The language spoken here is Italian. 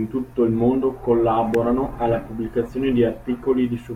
tutto il mondo collaborano alla pubblicazione di articoli di